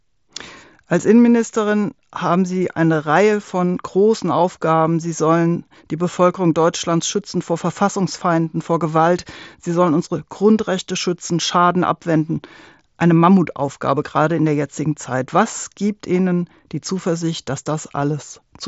Als Innenministerin haben Sie eine Reihe von großen Aufgaben. Sie sollen die Bevölkerung Deutschlands schützen vor Verfassungsfeinden, vor Gewalt. Sie sollen unsere Grundrechte schützen, Schaden abwenden. Eine Mammutaufgabe gerade in der jetzigen Zeit. Was gibt Ihnen die Zuversicht, dass das alles zu